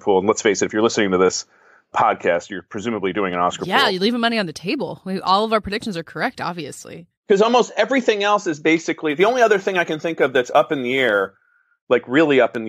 pool. And let's face it, if you're listening to this podcast, you're presumably doing an Oscar yeah, pool. you're leaving money on the table. We, all of our predictions are correct, obviously. Because almost everything else is basically the only other thing I can think of that's up in the air like really up in